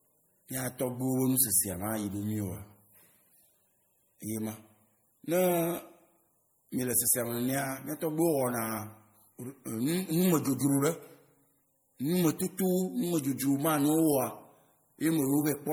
mía tɔgbuiwó be nusesea mayi ɖo mí oa, yema. Ne mí le mía tɔgbuiwó wɔna numedzrodzro ɖe. Nume toto, numedzrodzro ma yine wó wɔa, ye me ye wó vayi kpɔ